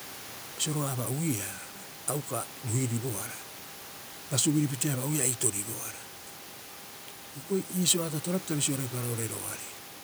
Bisio roga'a aba'uiaa, a uka ruhiribohara, basubiri pitee aba'uiia a itoribohara. Hioko'i iisio ato'atoroehara pita bisioreupa roo'ore roari.